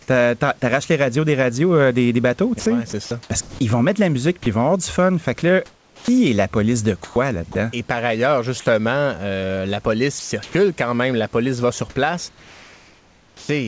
T'arraches les radios des radios euh, des, bateaux, tu sais? Oui, c'est ça. Parce qu'ils vont mettre de la musique puis ils vont avoir du fun. Fait que là, qui est la police de quoi là-dedans? Et par ailleurs, justement, euh, la police circule quand même, la police va sur place tu